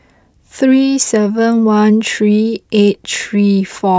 three seven one three eight three four